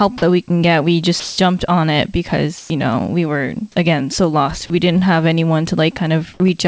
help that we can get, we just jumped on it because, you know, we were again so lost. We didn't have anyone to like kind of reach